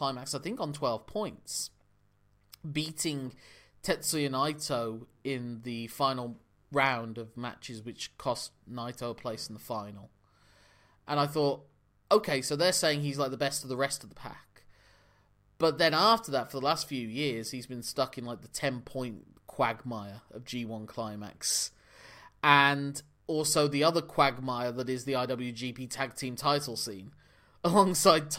climax I think on 12 points beating Tetsuya Naito in the final round of matches, which cost Naito a place in the final. And I thought, okay, so they're saying he's like the best of the rest of the pack. But then after that, for the last few years, he's been stuck in like the 10 point quagmire of G1 Climax. And also the other quagmire that is the IWGP tag team title scene alongside